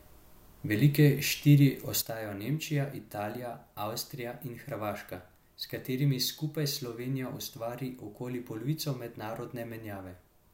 Velike štiri ostajajo Nemčija, Italija, Avstrija in Hrvaška, s katerimi skupaj Slovenija ustvari okoli polovico mednarodne menjave.